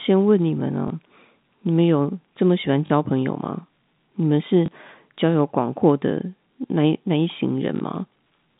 先问你们哦，你们有这么喜欢交朋友吗？你们是交友广阔的哪哪一行人吗？